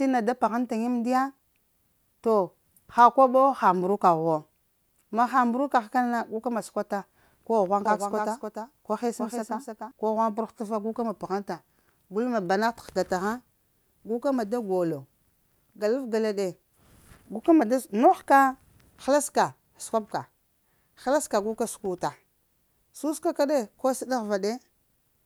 t'mda da pəgh yiŋ am ndiya. To ha koɓo wo ha mbrukagh wo, ma ha mbrokagh kana na gu ka ma səkwata ko ghwaŋ kak səkwata ko hesəmsaka, ko ghwaŋa-pəd-hutafa gu ka ma pəhənta gul ma ba na ghəga tahaŋ, guka ma da golo, galəf gala ɗe guka ma da sk nogh ka hələs ka səkwab ka həleska gu ka səkwuta. Səsukwa re ko səɗaghva ɗe